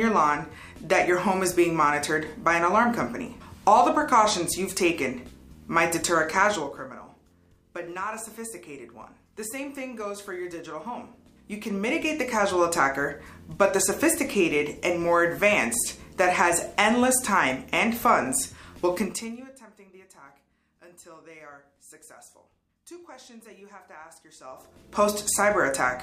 your lawn that your home is being monitored by an alarm company. All the precautions you've taken might deter a casual criminal, but not a sophisticated one. The same thing goes for your digital home. You can mitigate the casual attacker, but the sophisticated and more advanced that has endless time and funds will continue attempting the attack until they are successful. Two questions that you have to ask yourself post cyber attack